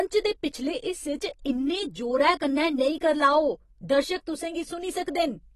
मंच दे पिछले हिस्से च इन्ने जोरै कन्नै नेईं करलाओ। दर्शक तुसें गी सुनी सकदे न।